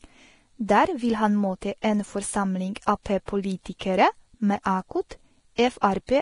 Der vil han møte en forsamling Ap-politikere med akutt